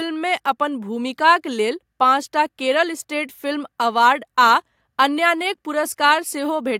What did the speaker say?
फ़िल्ममे अपन भूमिकाक लेल पाँचटा केरल स्टेट फिल्म अवार्ड आ अन्यानेक पुरस्कार सेहो